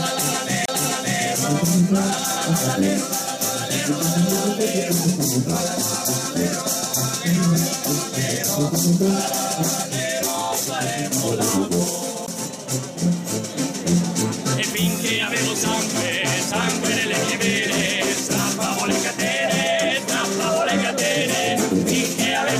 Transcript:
nero, la nero, la nero, la nero, la nero, e finché avevo sangue sangue nelle mie vene strappavo le catene strappavo le catene finché avevo